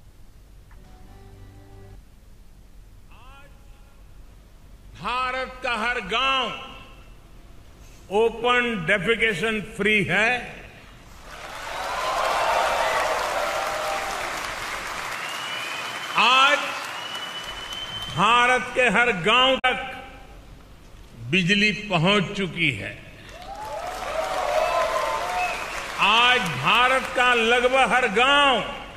भारत का हर गांव open defecation free है आज भारत के हर गांव तक बिजली पहुंच चुकी है आज भारत का लगभग हर गांव